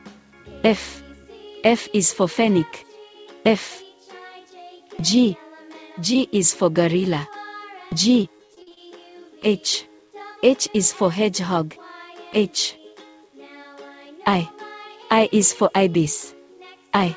F. F is for fennec. F. G. G is for gorilla. G H H is for hedgehog. H I I is for ibis. I